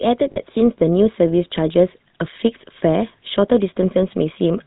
added that since the new service charges A fixed fare shorter distances may seem